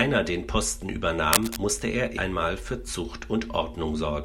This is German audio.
Rainer den Posten übernahm, musste er einmal für Zucht und Ordnung sorgen.